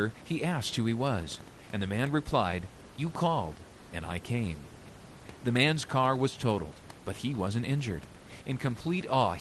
he asked who he was, and the man replied, You called, and I came. The man's car was totaled, but he wasn't injured. In complete awe,